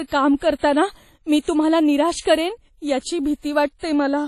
काम करताना मी तुम्हाला निराश करेन याची भीती वाटते मला.